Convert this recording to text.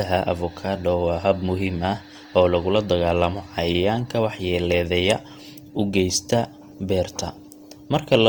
avocado waa hab muhiim ah oo lagula dagaallamo cayayaanka waxyeellada u geysta beerta. Marka la